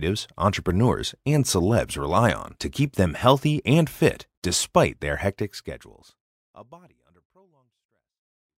entrepreneurs, and celebs rely on to keep them healthy and fit despite their hectic schedules. A body under prolonged stress is